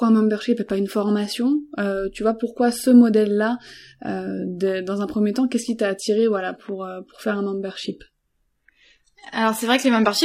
un membership et pas une formation euh, Tu vois, pourquoi ce modèle-là, euh, dans un premier temps, qu'est-ce qui t'a attiré voilà, pour, faire un membership alors c'est vrai que les memberships,